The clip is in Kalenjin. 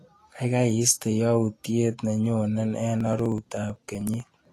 Kaikai istee yautyet nenyone eng aroutab kenyit..